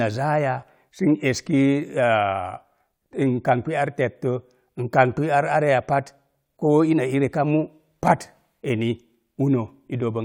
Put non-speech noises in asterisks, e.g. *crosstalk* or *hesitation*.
na zaa yaa, sən eski *hesitation* n kangɓi ar tellə, n kangɓi ar areya pat koo ina ii rekamu pat, eni uno i doog bonge